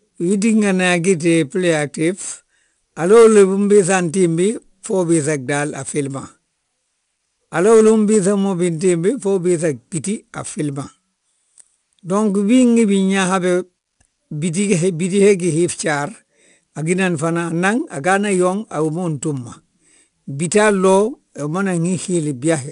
wi tíngani a giti. Haloolo umbiiŧa antiimbi, ho ubiiŧa gdaal a fili ma. Haloolo, unbiiŧam bo bintiimbi fo ubiiŧa gbíti a fili ma, dong winwi binyaa habe? Bíti he gí hii fjaar, agínan, fana, agaana yooŋ a wima utúmma. Bítaa lloo, umanan hihiili byahe,